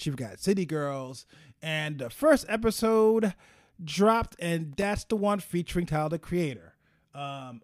you've got City Girls, and the first episode dropped, and that's the one featuring Tyler the Creator. Um,